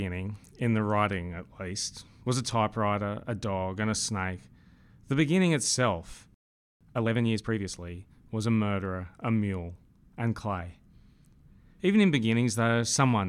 beginning, in the writing at least, was a typewriter, a dog, and a snake, the beginning itself, 11 years previously, was a murderer, a mule, and clay. Even in beginnings, though, someone